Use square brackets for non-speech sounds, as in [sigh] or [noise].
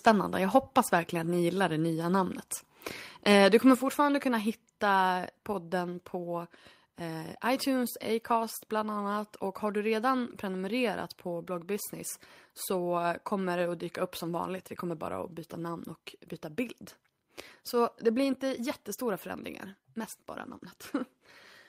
Jag hoppas verkligen att ni gillar det nya namnet. Eh, du kommer fortfarande kunna hitta podden på iTunes, Acast bland annat och har du redan prenumererat på bloggbusiness så kommer det att dyka upp som vanligt. Vi kommer bara att byta namn och byta bild. Så det blir inte jättestora förändringar, mest bara namnet. [laughs]